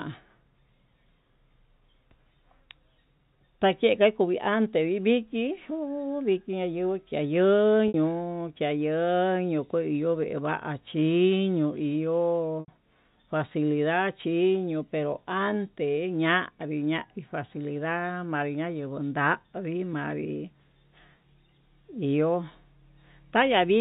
takeka kuyen ande viki ko'o viki nayenguó tayo'ó, ñuu chayo'ó kue ño'o veva'a chiño'o, yo facilidad chiñió ante ñanri ñanri facilida manri nayeguo ndañi ñavii iho taya'a